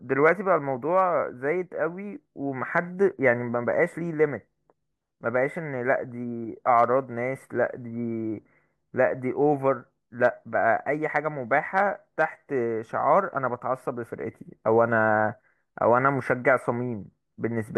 دلوقتي بقى الموضوع زايد قوي ومحد يعني ما بقاش ليه ليميت ما بقاش ان لا دي اعراض ناس لا دي لا دي اوفر لا بقى اي حاجة مباحة تحت شعار انا بتعصب لفرقتي او انا او انا مشجع صميم بالنسبة